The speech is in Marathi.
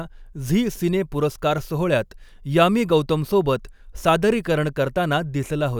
झी सिने पुरस्कार सोहळ्यात यामी गौतमसोबत सादरीकरण करताना दिसला